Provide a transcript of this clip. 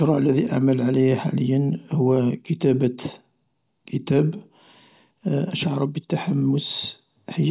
الذي أعمل عليه حاليا، هو كتابة كتاب أشعر بالتحمس